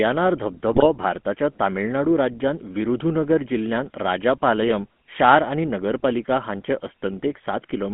अय्यानार धबधबो भारताच्या तमिळनाडू राज्यांतल्या विरुधुनगर जिल्ह्यांत राजापालयम, शार आनी नगरपालिका हांचे अस्तंतेक सात किमी.